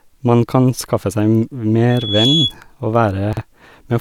Man kan skaffe seg m mer venn å være med